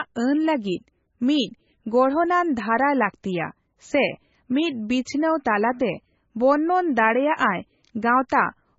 ᱟᱹᱱ ᱞᱟᱜᱤᱫ ᱢᱤᱫ ᱜᱚᱲᱦᱚᱱᱟᱱ ᱫᱷᱟᱨᱟ ᱞᱟᱹᱠᱛᱤᱭᱟ, ᱥᱮ ᱢᱤᱫ ᱵᱤᱪᱷᱱᱟᱹᱣ ᱛᱟᱞᱟᱛᱮ ᱵᱚᱨᱱᱚᱱ ᱫᱟᱲᱮᱹᱭᱟᱜ ᱟᱭ ᱜᱟᱣᱛᱟ